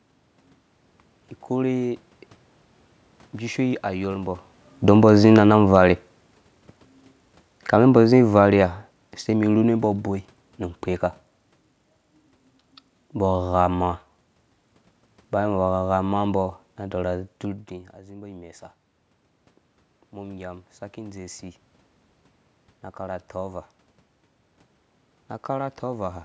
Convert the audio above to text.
ikorhe gbish ayɔr mbɔ mbɔ zi na nang varhe kame mbɔ zi na nang varhe kame mbɔ zĩ varhe he se mi rhunu mbɔ uboi nu kpeka mbɔ gha amaa baya mbɔ ba gha amaa mbɔ mbɔ dorha dzur dii zimbɔ imesa mum igamum saki dze usi na karha tɔvaa na karha tɔvaa ha